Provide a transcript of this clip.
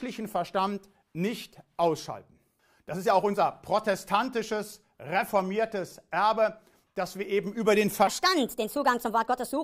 Verstand nicht ausschalten. Das ist ja auch unser protestantisches, reformiertes Erbe, dass wir eben über den Verstand den Zugang zum Wort Gottes suchen